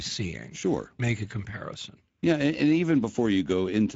seeing. Sure. Make a comparison. Yeah, and, and even before you go into